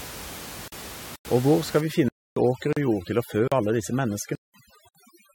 Og hvor skal vi finne åkerjord til å fø alle disse menneskene?